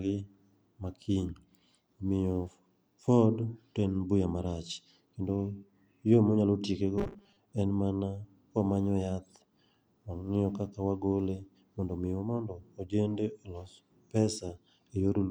makiny. Omiyo ford to en buya marach kendo yoo mwanyalo tiekego en mana kwa manyo yath wang'iyo kaka wagole mondo mi ojende olos pesa eyor